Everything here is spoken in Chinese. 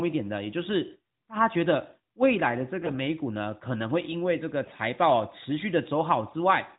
一点的，也就是大家觉得未来的这个美股呢，可能会因为这个财报持续的走好之外。